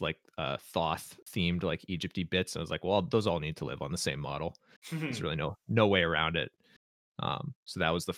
like uh, Thoth themed like Egypty bits. And I was like, well, those all need to live on the same model. There's really no no way around it. Um, so that was the